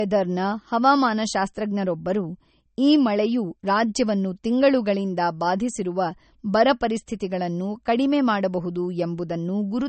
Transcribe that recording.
ಹವಾಮಾನಶಾಸ್ತ್ರಜ್ಞರೊಬ್ಬರು ಈ ಮಳೆಯು ರಾಜ್ಯವನ್ನು ತಿಂಗಳುಗಳಿಂದ ಬಾಧಿಸಿರುವ ಬರ ಪರಿಸ್ಥಿತಿಗಳನ್ನು ಕಡಿಮೆ ಮಾಡಬಹುದು ಎಂಬುದನ್ನು